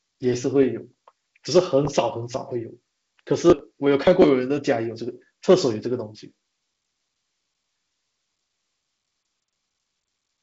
也是会有，只是很少很少会有。可是我有看过有人的家有这个厕所有这个东西